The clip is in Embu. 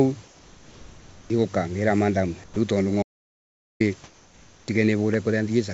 ngiuka ngira madam nu tondu ng’ombe ndutige nivure kuria nthiesaga.